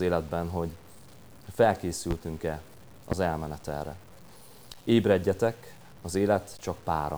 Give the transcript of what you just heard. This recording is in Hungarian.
életben, hogy felkészültünk-e az erre. Ébredjetek, az élet csak pára.